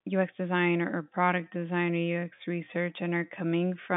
UX design or product design or UX research and are coming from